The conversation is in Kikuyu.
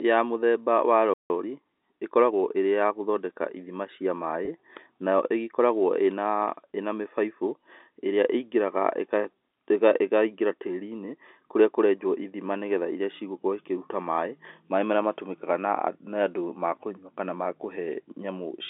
ya mũthemba wa rori, ĩkoragwo ĩrĩ ya gũthondeka ithima cia maĩ, nayo ĩgĩkoragwo ĩna mĩbaibũ, ĩrĩa ĩingĩraga, ikaingĩra tĩri-inĩ, kũrĩa kũrenjwo ithima nĩgetha iria cigũkorwo ikĩruta maĩ, maĩ marĩa matũmĩkaga nĩ andũ ma kũnyua kana ma kũhe nyamũ